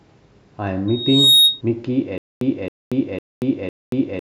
I am meeting Mickie at